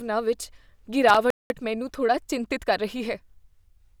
ਵਿੱਚ ਗਿਰਾਵਟ ਮੈਨੂੰ ਥੋੜ੍ਹਾ ਚਿੰਤਤ ਕਰ ਰਹੀ ਹੈ।